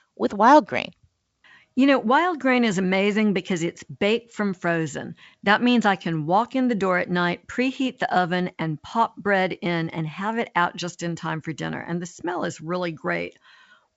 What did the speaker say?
with wild grain. You know, wild grain is amazing because it's baked from frozen. That means I can walk in the door at night, preheat the oven, and pop bread in and have it out just in time for dinner. And the smell is really great.